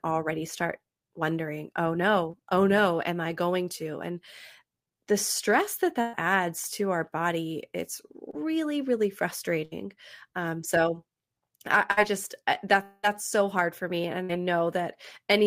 already start wondering, oh no, oh no, am I going to? And the stress that that adds to our body, it's really, really frustrating. Um, so I, I just that's that's so hard for me, and I know that